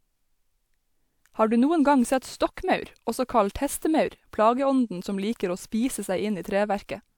Har du noen gang sett stokkmaur, også kalt hestemaur , plageånden som liker å spise seg inn i treverket?